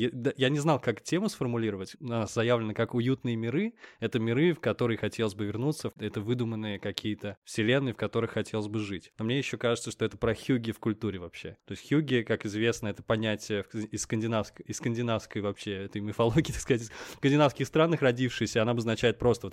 Я, не знал, как тему сформулировать. У а, нас заявлено как уютные миры. Это миры, в которые хотелось бы вернуться. Это выдуманные какие-то вселенные, в которых хотелось бы жить. Но а мне еще кажется, что это про хюги в культуре вообще. То есть хюги, как известно, это понятие из скандинавской, из скандинавской вообще этой мифологии, так сказать, в скандинавских странах родившейся. Она обозначает просто вот